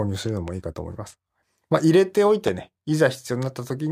入するのもいいかと思います。まあ、入れておいてね、いざ必要になった時